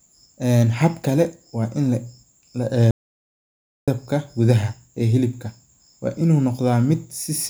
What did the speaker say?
en hab kale waa in la eego midibka gudaha ee hilibka, waa inu noqda mid si